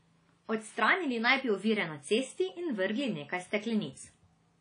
Odstranili naj bi ovire na cesti in vrgli nekaj steklenic.